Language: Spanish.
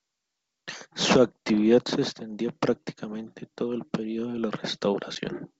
Su actividad se extendió prácticamente todo el período de la Restauración.